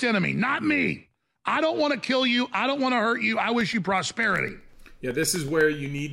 enemy, not me. I don't want to kill you. I don't want to hurt you. I wish you prosperity. Yeah, this is where you need